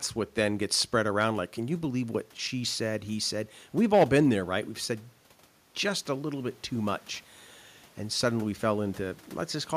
what then gets spread around like, can you believe what she said, he said? We've all been there, right? We've said just a little bit too much. And suddenly we fell into, let's just call